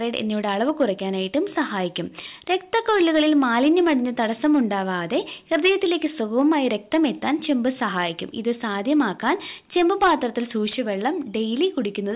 എന്നിവയുടെ അളവ് കുറയ്ക്കാനായിട്ടും സഹായിക്കും രക്തക്കൊഴലുകളിൽ മാലിന്യമടിഞ്ഞ തടസ്സമുണ്ടാവാതെ ഹൃദയത്തിലേക്ക് സുഗമമായി രക്തം എത്താൻ ചെമ്പ് സഹായിക്കും ഇത് സാധ്യമാക്കാൻ ചെമ്പ് പാത്രത്തിൽ സൂക്ഷിച്ചു വെള്ളം ഡെയിലി കുടിക്കുന്നത്